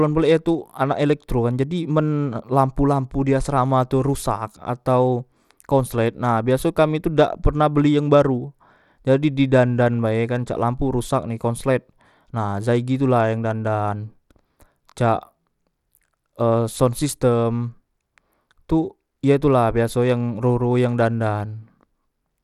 pulek ye tu anak elektro kan jadi men lampu lampu di asrama tu rusak atau konslet nah biaso kami tu dak pernah beli yang baru jadi didandan bae kan cak lampu rusak ni konslet nah zaigi tu la yang dandan cak e sonsistem tu ye tula biasoe yang ro ro yang dan dan